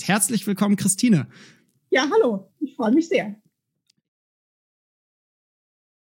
Herzlich willkommen, Christine. Ja, hallo. Ich freue mich sehr. Ich freue mich auch. Schön, dass das